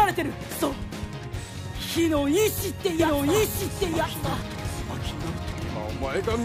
れてるそう火の意志ってやつだ渦巻きになると今お前が